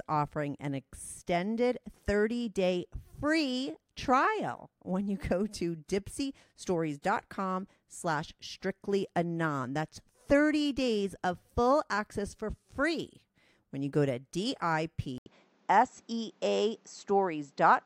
offering an extended 30 day free trial when you go to dipseastories.com slash strictly anon. That's 30 days of full access for free when you go to D-I-P-S-E-A stories.com